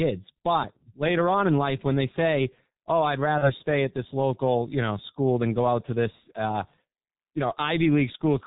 kids. But later on in life, when they say, oh, I'd rather stay at this local, you know, school than go out to this, uh, you know Ivy League school